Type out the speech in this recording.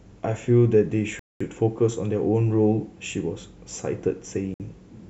I feel that they should focus on their own role she was cited saying